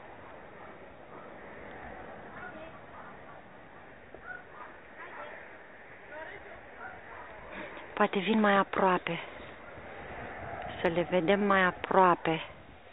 Poate vin mai aproape. Să le vedem mai aproape.